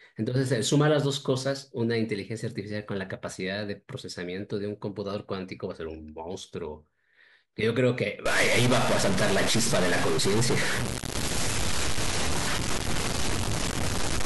Entonces, eh, suma las dos cosas, una inteligencia artificial con la capacidad de procesamiento de un computador cuántico va a ser un monstruo que Yo creo que ahí ahí va pues, a saltar la chispa de la conciencia.